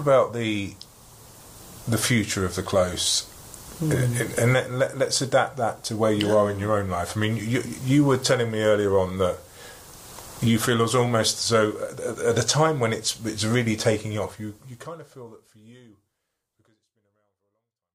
about the the future of the close Mm. And, let, us adapt that to where you are in your own life. I mean, you, you were telling me earlier on that you feel as almost so at a time when it's it's really taking off. You you kind of feel that for you, because it's been around for a long time,